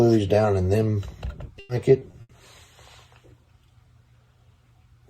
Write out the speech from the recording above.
glue these down and then plank it